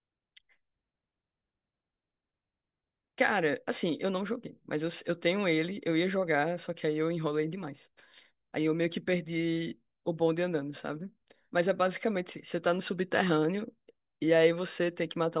Cara, assim, eu não joguei, mas eu, eu tenho ele, eu ia jogar, só que aí eu enrolei demais. Aí eu meio que perdi o bonde andando, sabe? Mas é basicamente, você tá no subterrâneo e aí você tem que matar